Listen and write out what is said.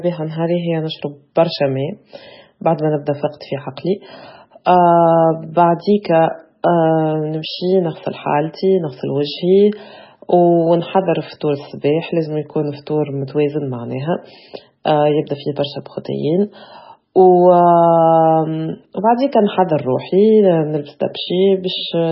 بيها نهاري هي نشرب برشا ماء بعد ما نبدأ فقط في حقلي بعد ذيكا نمشي نغسل حالتي نغسل وجهي ونحذر فطور الصباح لازم يكون فطور متوازن معناها يبدأ فيه برشا بخطيين وبعد ذيكا نحذر روحي نلبس دبشي بيش